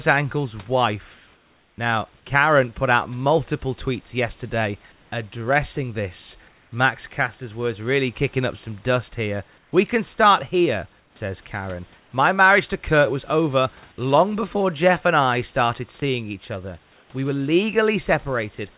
Angle's wife. Now, Karen put out multiple tweets yesterday addressing this. Max Caster's words really kicking up some dust here. We can start here, says Karen. My marriage to Kurt was over long before Jeff and I started seeing each other. We were legally separated